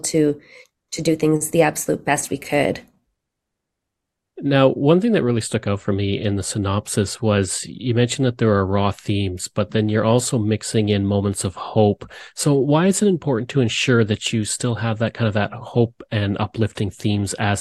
to to do things the absolute best we could. Now, one thing that really stuck out for me in the synopsis was you mentioned that there are raw themes, but then you're also mixing in moments of hope. So, why is it important to ensure that you still have that kind of that hope and uplifting themes as